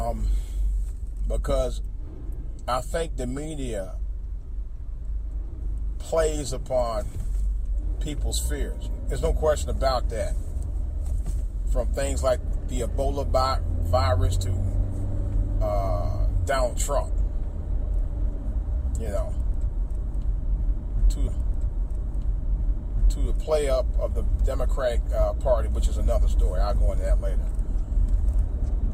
Um, because I think the media plays upon people's fears. There's no question about that from things like the Ebola virus to uh, Donald Trump, you know, to the play up of the Democratic uh, Party, which is another story. I'll go into that later.